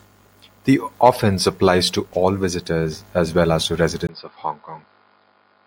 The offence applies to all visitors as well as to residents of Hong Kong.